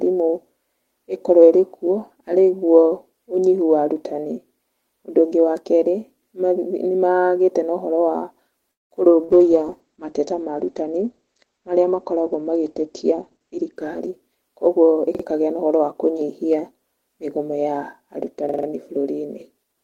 arimũ ĩkorwo ĩrĩkuo, arĩguo ũnyihu wa arutani. Ũndũ ũngĩ wajkerĩ, nĩmagĩte na ũhoro wa kũrũmbũiya mateta ma arutani, marĩa makoragwo magĩtetia thirikari, ũguo ĩkagĩa na ũhoro wa kũnyihia mĩgomo ya arutani bũrũri-inĩ.